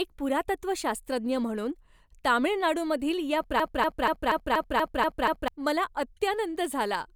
एक पुरातत्वशास्त्रज्ञ म्हणून, तामिळनाडूमधील या मला अत्यानंद झाला.